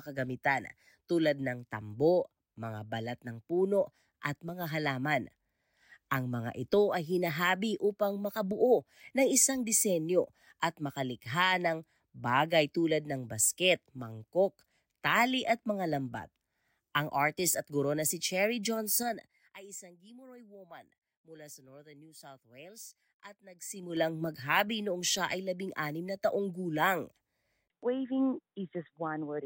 kagamitan tulad ng tambo, mga balat ng puno at mga halaman. Ang mga ito ay hinahabi upang makabuo ng isang disenyo at makalikha ng bagay tulad ng basket, mangkok, tali at mga lambat. Ang artist at guro na si Cherry Johnson ay isang Gimoroy woman mula sa Northern New South Wales at nagsimulang maghabi noong siya ay labing anim na taong gulang. Waving is just one word